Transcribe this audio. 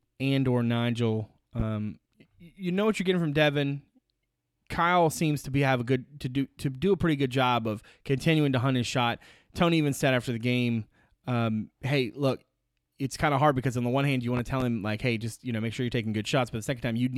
and or Nigel. Um, you know what you're getting from Devin. Kyle seems to be have a good to do to do a pretty good job of continuing to hunt his shot. Tony even said after the game, um, "Hey, look, it's kind of hard because on the one hand you want to tell him like, hey, just you know make sure you're taking good shots, but the second time you